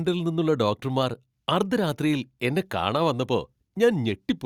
സെന്ററിൽ നിന്നുള്ള ഡോക്ടർമാർ അർദ്ധരാത്രിയിൽ എന്നെ കാണാൻ വന്നപ്പോ ഞാൻ ഞെട്ടിപ്പോയി.